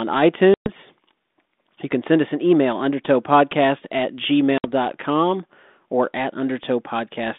iTunes. You can send us an email, undertowpodcast at gmail.com or at Undertow Podcast